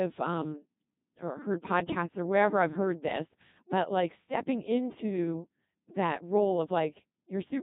of um or heard podcasts or wherever I've heard this, but like stepping into that role of like your